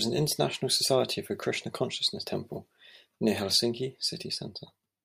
is an International Society for Krishna Consciousness temple near Helsinki city centre.